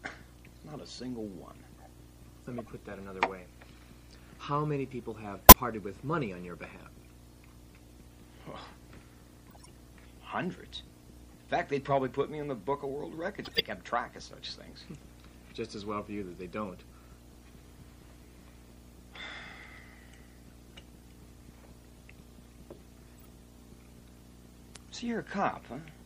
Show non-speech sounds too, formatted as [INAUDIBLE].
Not a single one. Let me put that another way. How many people have parted with money on your behalf? Oh, [SIGHS] hundreds. In fact, they'd probably put me in the Book of World Records kept track of such things. [LAUGHS] Just as well for you that they don't. So you're a cop, huh?